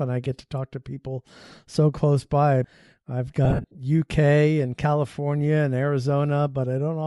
I get to talk to people so close by. I've got UK and California and Arizona, but I don't